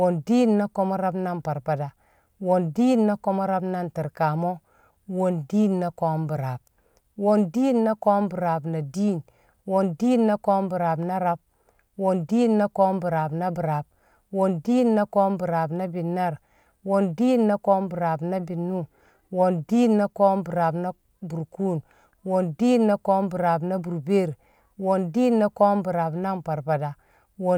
Wo̱n diin na ko̱mo̱-rab na nFarFada. Wo̱n diin na ko̱mo̱-rab na nTi̱rkamṵ. Wo̱n diin na ko̱o̱m bi̱raab. Wo̱n diin na ko̱o̱m bi̱raab na diin. Wo̱n diin na ko̱o̱m bi̱raab na rab. Wo̱n diin na ko̱o̱m bi̱raab na biraab. Wo̱n diin na ko̱o̱m bi̱raab na binnaar. Wo̱n diin na ko̱o̱m bi̱raab na bi̱nnṵng. Wo̱n diin na ko̱o̱m bi̱raab na burkun. Wo̱n diin na ko̱o̱m bi̱raab na burbeer. Wo̱n diin na ko̱o̱m bi̱raab na nFarFada. Wo̱n